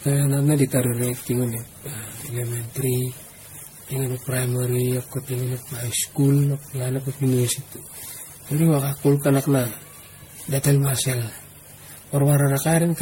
nenat na dit avere ting onep elementary o ting ep primary ting onep high school ting an university tari wakwak kol avak al warwar wawakai ain